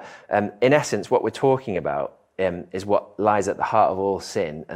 um, in essence, what we're talking about um, is what lies at the heart of all sin,